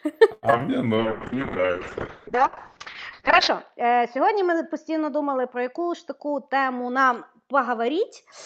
А мені норм, мені подобається. Да? Хорошо. Е, сьогодні ми постійно думали, про яку ж таку тему нам поговорити.